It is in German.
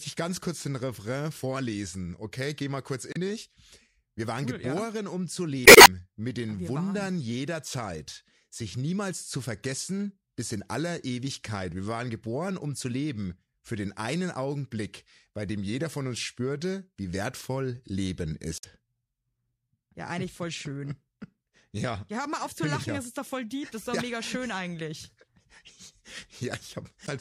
ich ganz kurz den Refrain vorlesen. Okay, geh mal kurz in dich. Wir waren cool, geboren, ja. um zu leben, mit den wir Wundern waren. jeder Zeit, sich niemals zu vergessen, bis in aller Ewigkeit. Wir waren geboren, um zu leben, für den einen Augenblick, bei dem jeder von uns spürte, wie wertvoll Leben ist. Ja, eigentlich voll schön. ja. Ja, hör mal auf zu lachen, das ist doch voll deep, das ist doch ja. mega schön eigentlich. ja, ich habe halt